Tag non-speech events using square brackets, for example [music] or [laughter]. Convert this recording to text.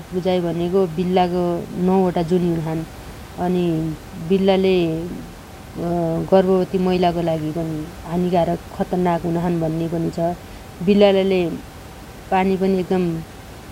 बुजाइ भनेगो बिल्लागो नउवटा जुनी हुनाछन् । अनि बिल्लाले [hesitation] गर्ववती महिलागा लागि पनि हानिकारक खतरनाक हुनाछन् भन्ने पनि छ । बिल्लाले पानी पनि एकदम